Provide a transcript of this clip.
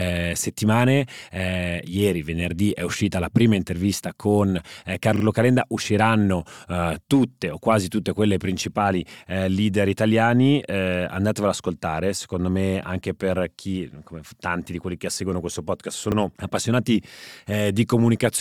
eh, settimane. Eh, ieri, venerdì, è uscita la prima intervista con eh, Carlo Calenda, usciranno tutte o quasi tutte quelle principali leader italiani. andatevelo ad ascoltare, secondo me anche per chi, come tanti di quelli che seguono questo podcast, sono appassionati di comunicazione